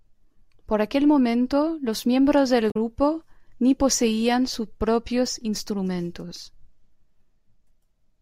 Por aquel momento, los miembros del grupo ni poseían sus propios instrumentos.